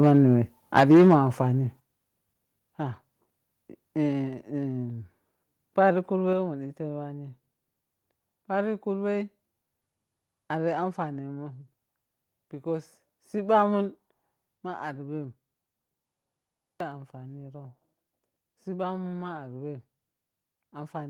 mani wei ari yimun amfanin toh eheh pari kharbe wami dita yuwani, pari kurbe ari anfanemun because sibamun ma ari wem ke anfanirom, sibamun ma ari wem anfaniro